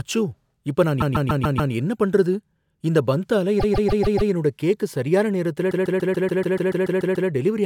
அச்சோ! இப்ப நான் என்ன பண்றது! இந்த பந்த்தால என்னோட கேக் சரியான நேரத்துல டெலிவெரி